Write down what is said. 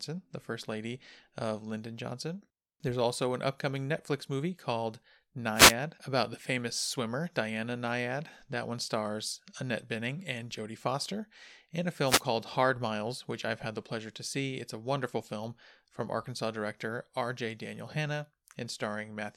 the first lady of Lyndon Johnson. There's also an upcoming Netflix movie called Nyad about the famous swimmer Diana Nyad. That one stars Annette Bening and Jodie Foster. And a film called Hard Miles, which I've had the pleasure to see. It's a wonderful film from Arkansas director R.J. Daniel Hanna and starring Matthew